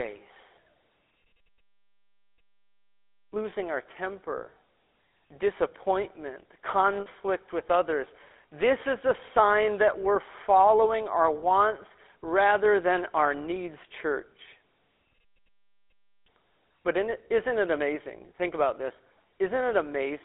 Anyways, Losing our temper, disappointment, conflict with others. This is a sign that we're following our wants rather than our needs, church. But is isn't it amazing? Think about this. Isn't it amazing